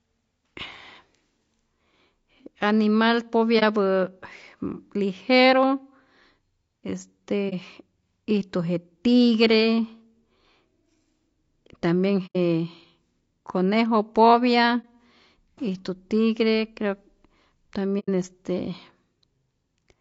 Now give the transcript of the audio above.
Animal popyapä lijero este ijtu je tigre, tambien je conejo popya, ijtu tigre, creo tambien este